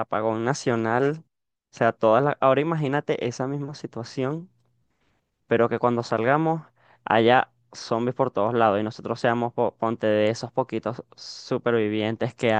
apagón nacional? O sea, todas las... Ahora imagínate esa misma situación, pero que cuando salgamos haya zombies por todos lados y nosotros seamos, po- ponte, de esos poquitos supervivientes que